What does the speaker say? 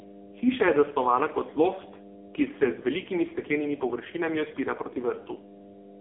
Hiša je zasnovana kot loft, ki se z velikimi steklenimi površinami odpira proti vrtu.